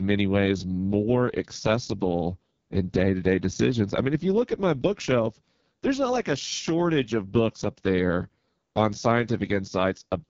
many ways more accessible in day-to-day decisions. I mean, if you look at my bookshelf, there's not like a shortage of books up there on scientific insights